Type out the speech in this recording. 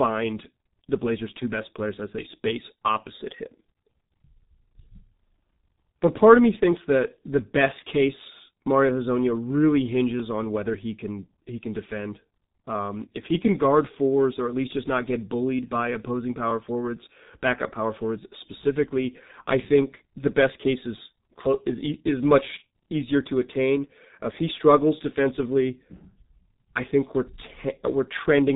find the Blazers' two best players as they space opposite him. But part of me thinks that the best case Mario Hezonja really hinges on whether he can he can defend um, if he can guard fours or at least just not get bullied by opposing power forwards, backup power forwards specifically, I think the best case is clo- is is much easier to attain. If he struggles defensively, I think we're te- we're trending